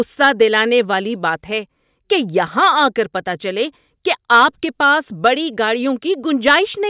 غصہ دلانے والی بات ہے کہ یہاں آ کر پتہ چلے کہ آپ کے پاس بڑی گاڑیوں کی گنجائش